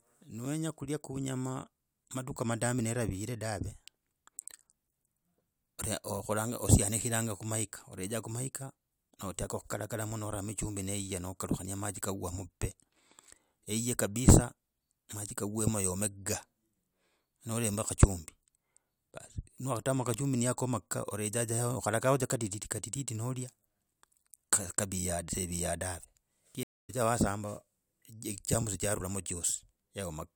Ne winya kulia enyama maduka madami neravire dave okholanga. Osanikirianga kumahiga, orejaa kumahiga, no otaga kukalakalamo no otamo echumbi neiya, nakulakania machi kawako pe. Eye kabisa, machi gawemo yame ga no kachumbi. Baas ni wakatamo, niyakoma ga oredza dza yahoo okhalakao dza kadididi kadidi nolya. Seviya da ovedza wazamba zigerms zyarulamo zyosi yayoma